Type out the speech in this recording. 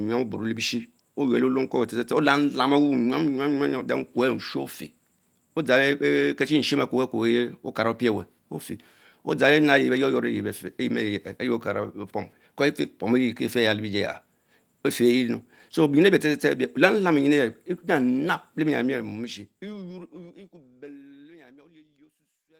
nyam Oburo le bithi Oyuel Olonkwo tsetse tre, Olamlam en eman nyam nyam, Odgang. nkwe are shun ofe, odzan kesin shim ekuch okara opiewen ofen Odzang enenah enie beh yuorryanh ein afen eyeh Okana oferimi So benyin ebie tse the the Olumlam beyoun the enanap lebeyamemior eh mom esni, eyworki belle lebienyam emiorr, orilieh osusuel